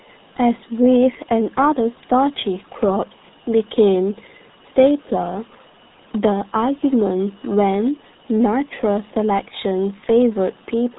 as wheat and other starchy crops became staples the argument went natural selection favoured people